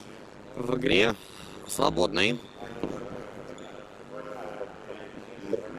в игре. Свободный.